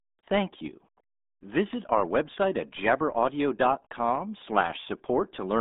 Thank you. Visit our website at jabberaudio.com slash support to learn